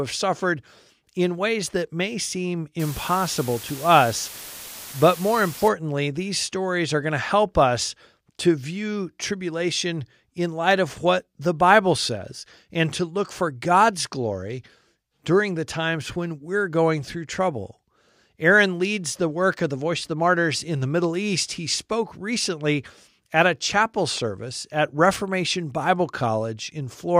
have suffered in ways that may seem impossible to us. But more importantly, these stories are going to help us to view tribulation in light of what the Bible says and to look for God's glory during the times when we're going through trouble. Aaron leads the work of the Voice of the Martyrs in the Middle East. He spoke recently at a chapel service at Reformation Bible College in Florida.